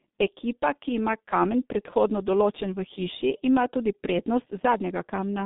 Ekipa, ki ima kamen predhodno določen v hiši, ima tudi prednost zadnjega kamna.